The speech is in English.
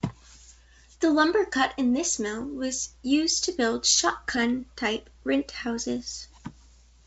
The lumber cut in this mill was used to build shotgun-type rent houses.